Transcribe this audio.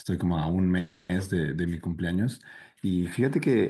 estoy como a un mes de, de mi cumpleaños. Y fíjate que,